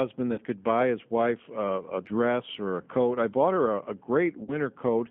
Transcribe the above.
husband that could buy his wife a dress or a coat. I bought her a, a great winter coat,